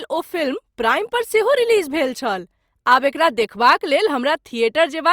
ओ film Prime पर सेहो release भेल छल! आब एकरा देखबाक लेल हमरा थिएटर जएबाक